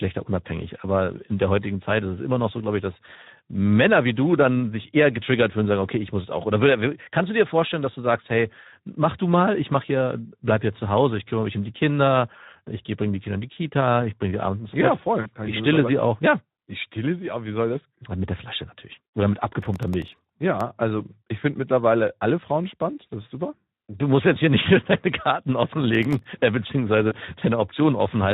geschlechterunabhängig. Aber in der heutigen Zeit ist es immer noch so, glaube ich, dass Männer wie du dann sich eher getriggert fühlen und sagen, okay, ich muss jetzt auch. Oder will, kannst du dir vorstellen, dass du sagst, hey, mach du mal, ich mach hier, bleib hier zu Hause, ich kümmere mich um die Kinder, ich bringe die Kinder in die Kita, ich bringe sie abends ins Bett. Ja, voll. Kann ich, ich stille sie auch. Ja, ich stille sie, auch, wie soll das? Mit der Flasche natürlich. Oder mit abgepumpter Milch. Ja, also ich finde mittlerweile alle Frauen spannend, das ist super. Du musst jetzt hier nicht deine Karten offenlegen, äh, beziehungsweise deine Optionen offen halten.